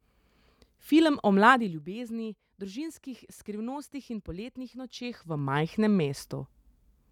Film o mladi ljubezni, družinskih skrivnostih in poletnih nočeh v majhnem mestu.